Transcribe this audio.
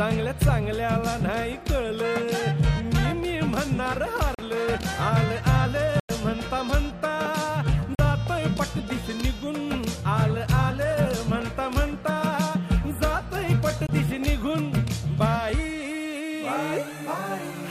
चांगल्या चांगल्याला नाही कळलं मी मी म्हणणार हारलं आलं आलं म्हणता म्हणता जातोय पट दिश निघून आलं आलं म्हणता म्हणता जातोय पट दिश निघून बाई